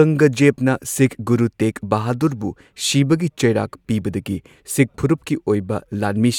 ꯑꯧꯔꯪꯒꯖꯦꯕꯅ ꯁꯤꯈ ꯒꯨꯔꯨ ꯇꯦꯒ ꯕꯍꯥꯗꯨꯔꯕꯨ ꯁꯤꯕꯒꯤ ꯆꯩꯔꯥꯛ ꯄꯤꯕꯗꯒꯤ ꯁꯤꯈ ꯐꯨꯔꯨꯞꯀꯤ ꯑꯣꯏꯕ ꯂꯥꯟꯃꯤꯁꯤꯡ